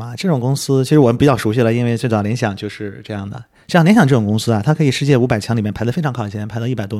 嘛，这种公司其实我们比较熟悉了，因为最早联想就是这样的。像联想这种公司啊，它可以世界五百强里面排的非常靠前，排到一百多